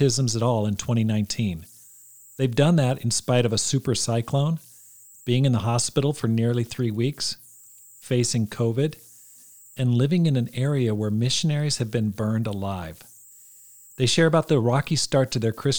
at all in 2019. They've done that in spite of a super cyclone, being in the hospital for nearly three weeks, facing COVID, and living in an area where missionaries have been burned alive. They share about the rocky start to their Christian